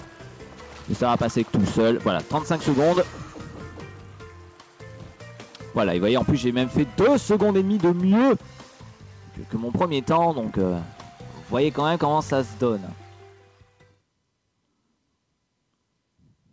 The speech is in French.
il ça va passer tout seul. Voilà, 35 secondes. Voilà, et voyez, en plus, j'ai même fait 2 secondes et demie de mieux que, mon premier temps. Donc, euh, vous voyez quand même comment ça se donne.